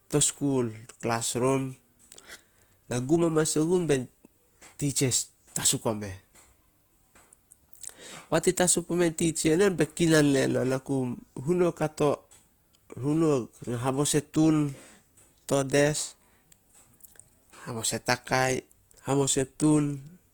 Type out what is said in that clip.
klasrum. Na gum amanas ogun bein titsia tasuk omeh. Poat i tasu pumen titsia nen be kinan nena, na ku hunoa kato. Habos e tun to des, habos e takai, habos e tun,